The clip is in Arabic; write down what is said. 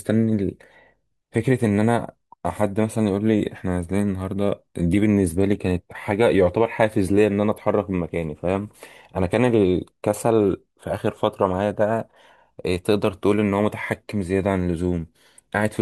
مستني فكرة إن أنا حد مثلا يقول لي إحنا نازلين النهاردة دي بالنسبة لي كانت حاجة يعتبر حافز ليا إن أنا أتحرك من مكاني فاهم أنا كان الكسل في آخر فترة معايا ده إيه، تقدر تقول إن هو متحكم زيادة عن اللزوم قاعد في